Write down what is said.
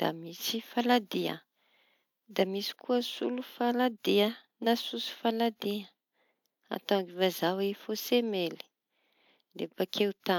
da misy faladia da misy koa solofaladia na sosy faladia atao ivazaha hoe fô semely d bakeo